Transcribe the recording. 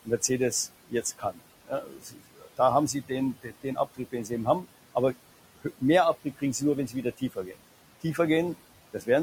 Mercedes jetzt kann. Ja, da haben sie den, den Abtrieb, den sie eben haben, aber mehr Abtrieb kriegen sie nur, wenn sie wieder tiefer gehen. Tiefer gehen, das werden